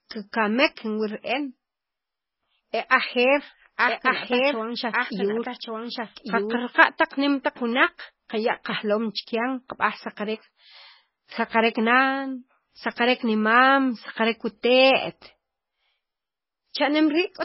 ke kekamek kinwil re'en e ajeer aj kana'taj chuwan xajk'iyuul qaqaraq' nem taq wunaq qaya' qajloom chikyan saqarek nan saqarek nimaam saqarek wute't, cha'neem rii' k'ot